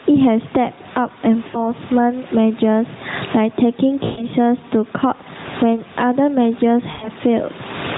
it has stepped up enforcement measures like taking cases to court when other measures failed